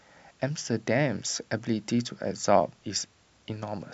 Amsterdam's ability to absorb is enormous